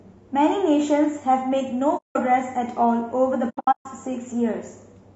many nations have made no progress at all over the past six years